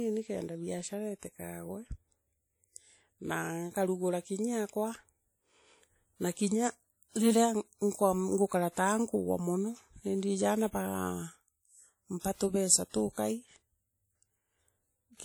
kenda biashara itikogwe naa nkarugura kimya yakwa. na kimya niria ngukara taa nkugwa mono. ni ndijaa na mbaampo tubeca tukai.